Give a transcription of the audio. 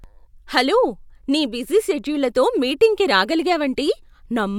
Hello! నీ busy షెడ్యూల్లతో మీటింగ్కి రాగలిగావంటే